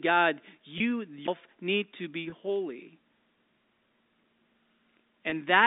God, you yourself need to be holy. And that